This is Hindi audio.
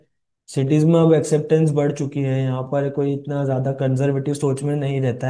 सिटीज में अब एक्सेप्टेंस बढ़ चुकी है यहाँ पर कोई इतना ज़्यादा कंजर्वेटिव सोच में नहीं रहता